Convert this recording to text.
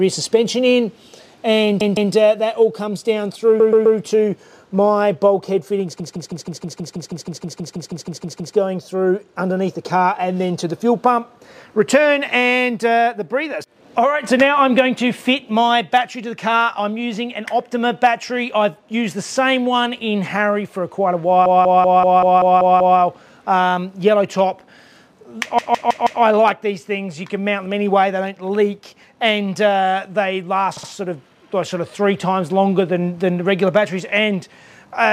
rear suspension in. And uh, that all comes down through to my bulkhead fittings going through underneath the car and then to the fuel pump. Return and uh, the breathers. All right, so now I'm going to fit my battery to the car. I'm using an Optima battery. I've used the same one in Harry for quite a while, um, yellow top. I like these things. You can mount them anyway. They don't leak, and uh, they last sort of well, sort of three times longer than than regular batteries. And uh,